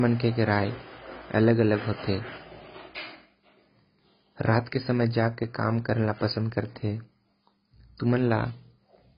मन ल रात के जगना पसंद होथे जेमन रात